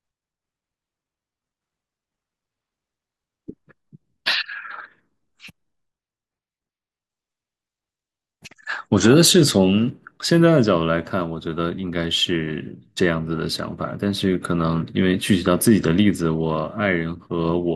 我觉得是从现在的角度来看，我觉得应该是这样子的想法。但是可能因为具体到自己的例子，我爱人和我